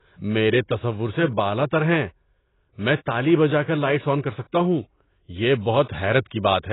میرے تصور سے بالاتر ہیں۔ میں تالی بجا کر لائٹس آن کر سکتا ہوں، یہ بہت حیرت کی بات